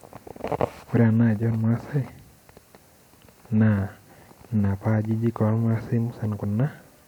Ore enaaji ormaasai, naa inapa ajijik ormaasai musan kuna,